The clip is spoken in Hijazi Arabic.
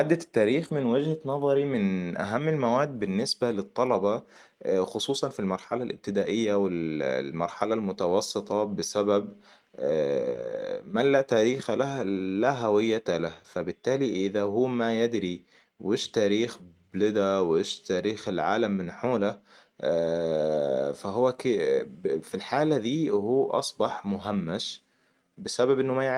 ماده التاريخ من وجهه نظري من أهم المواد بالنسبه للطلبه خصوصاً في المرحله الإبتدائيه والمرحله المتوسطه بسبب من لا تاريخ له لا هويه له فبالتالي إذا هو ما يدري وش تاريخ بلده وش تاريخ العالم من حوله فهو في الحاله دي فهو أصبح مهمش بسبب إنه ما